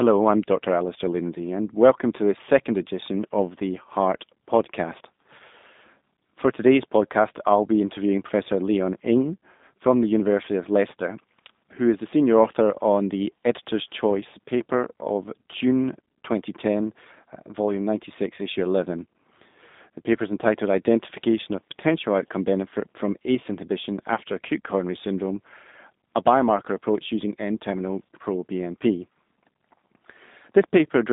Hello, I'm Dr. Alistair Lindsay, and welcome to this second edition of the Heart Podcast. For today's podcast, I'll be interviewing Professor Leon Ng from the University of Leicester, who is the senior author on the Editor's Choice paper of June 2010, uh, volume 96, issue 11. The paper is entitled Identification of Potential Outcome Benefit from ACE Inhibition After Acute Coronary Syndrome, a Biomarker Approach Using N Terminal proBNP. This paper